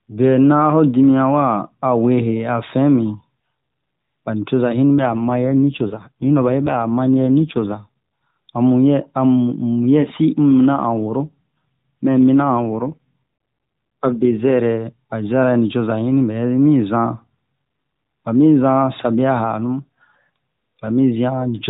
buɛ na a'o dimiyan wa awe he a fin mi bani coza hini bɛ'a mayɛ nicoza un'yino ba'i bɛ'a mayɛ nicoza amuyɛ amuyɛsi un mina an woro mɛ mina an woro abe zɛrɛ ba zara nicoza hini bɛmi zan bami zan sabia hanu bami zan nicoza